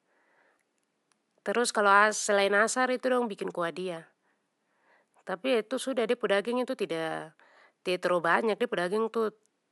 terus kalo as-selain asar itu dong bikin kuah dia, tapi ya itu sudah de pu daging itu tida, tida terlalu banyak de pu daging tu,